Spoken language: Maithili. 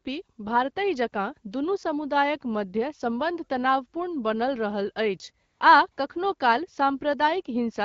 भारतहि जकाँ दुनू समुदायक मध्य सम्बन्ध तनावपूर्ण बनल रहल अछि आ कखनो काल साम्प्रदायिक हिंसा